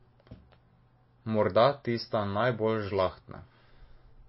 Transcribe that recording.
Morda tista najbolj žlahtna.